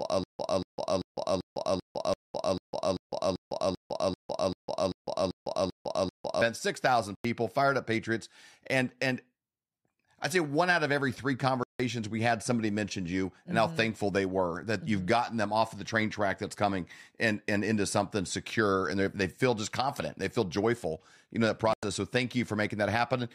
event, six thousand people, fired up patriots, and and I'd say one out of every three conversations we had, somebody mentioned you and mm-hmm. how thankful they were that mm-hmm. you've gotten them off of the train track that's coming and and into something secure, and they feel just confident, they feel joyful, you know, that process. Yep. So thank you for making that happen.